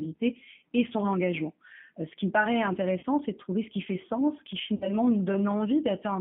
et son engagement. Euh, ce qui me paraît intéressant, c'est de trouver ce qui fait sens, qui finalement nous donne envie d'atteindre